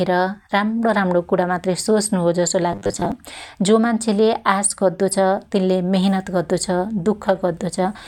खेर राम्णो राम्णो कुणामात्रै सोच्नु हो जसो लाग्दो छ । जो मान्छेले आश गद्दो छ तिनले मेहेनत गद्दो छ, दुख गद्दो छ ।